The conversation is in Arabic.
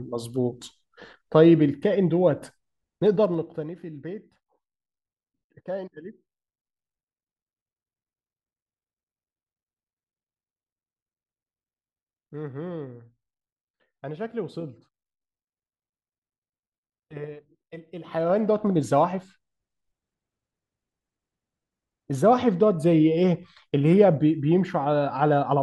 مظبوط طيب الكائن دوت نقدر نقتنيه في البيت كائن اليف مهم. انا شكلي وصلت إيه، ال- الحيوان دوت من الزواحف الزواحف دوت زي ايه اللي هي بي- بيمشوا على على على